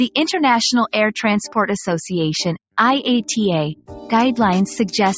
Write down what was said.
The International Air Transport Association IATA, guidelines suggest